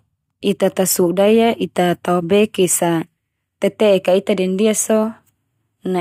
ita tasoda ia ita tao bek esa tete'ek ka ita dendia so, na